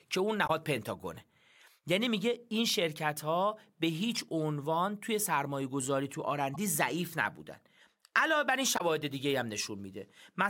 که اون نهاد پنتاگونه یعنی میگه این شرکت ها به هیچ عنوان توی سرمایه گذاری تو آرندی ضعیف نبودن علاوه بر این شواهد دیگه هم نشون میده